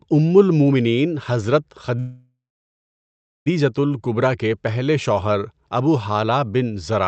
ام المومنین حضرت خدیجۃ الکبرٰی کے پہلے شوہر ابو ہالہ بن